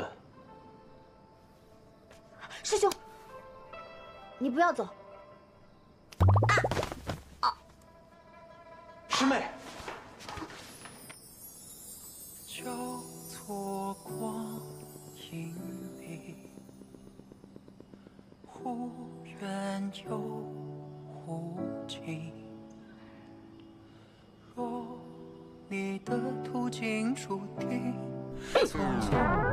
师兄，你不要走！啊！哦，师妹。忽远又忽近，若你的途径注定匆匆。